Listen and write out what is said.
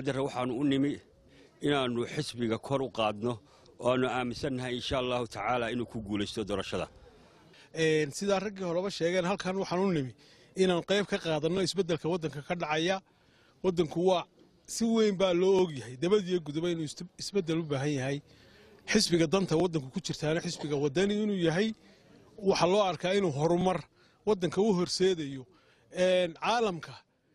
haddare waxaanu u nimi inaanu xisbiga kor u qaadno oo aanu aaminsannahay insha allahu tacaala inuu ku guulaysto doorashada sidaa raggii horeba sheegeen halkan waxaan u nimi inaan qayb ka qaadanno isbeddelka waddanka ka dhacaya waddanku waa si weyn baa loo og yahay dabadiyo guduba inuu isbeddel u baahan yahay xisbiga danta wadanka ku jirtaana xisbiga wadani inuu yahay waxaa loo arkaa inuu horumar wadanka u horseedayo caalamka